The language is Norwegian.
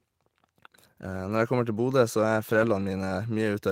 Når jeg kommer til Bodø, så er foreldrene mine mye ute